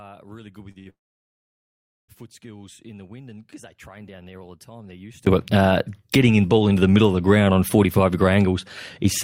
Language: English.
are really good with your foot skills in the wind, and because they train down there all the time, they're used to it. Uh, getting in ball into the middle of the ground on 45 degree angles is